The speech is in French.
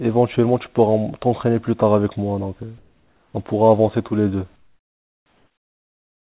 éventuellement tu pourras t'entraîner plus tard avec moi. Donc euh, on pourra avancer tous les deux.